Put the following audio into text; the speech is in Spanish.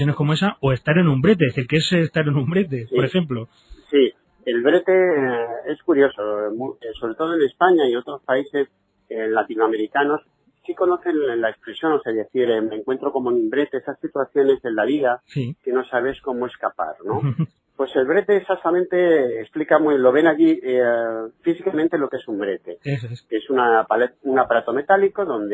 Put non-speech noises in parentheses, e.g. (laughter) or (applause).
como esa, o estar en un brete, es decir, que es estar en un brete, por ejemplo. Sí, el brete eh, es curioso, eh, sobre todo en España y otros países latinoamericanos sí conocen la expresión, o sea, decir, me encuentro como en un brete, esas situaciones en la vida que no sabes cómo escapar, ¿no? (laughs) Pues el brete exactamente explica muy, lo ven aquí eh, físicamente lo que es un brete, es. que es una un aparato metálico donde